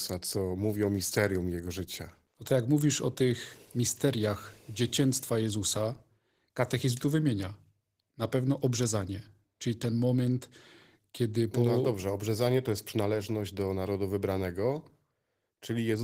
co mówi o misterium Jego życia? No to jak mówisz o tych misteriach dziecięctwa Jezusa, katechizm tu wymienia. Na pewno obrzezanie, czyli ten moment, kiedy po... No dobrze, obrzezanie to jest przynależność do narodu wybranego, czyli Jezus